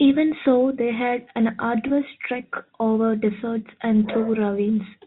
Even so, they had an arduous trek over deserts and through ravines.